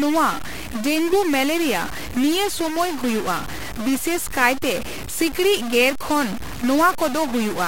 ᱱᱚᱣᱟ dengue malaria ᱱᱤᱭᱟᱹ ᱥᱚᱢᱚᱭ ᱦᱩᱭᱩᱜᱼᱟ ᱾ᱵᱤᱥᱮᱥ ᱠᱟᱭᱛᱮ ᱥᱤᱠᱲᱤᱡ ᱜᱮᱨ ᱠᱷᱚᱱ ᱱᱚᱣᱟ ᱠᱚᱫᱚ ᱦᱩᱭᱩᱜᱼᱟ